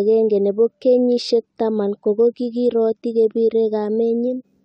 agenge nebo kenyisiekk taman ko ko kiiroti kebirei kamenyin